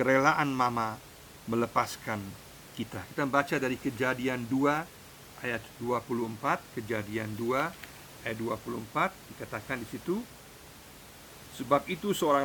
Kerelaan mama melepaskan kita. Kita baca dari Kejadian 2 ayat 24, Kejadian 2 ayat 24 dikatakan di situ Sebab itu seorang